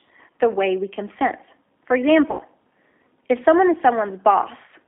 the way we consent. For example, if someone is someone's boss,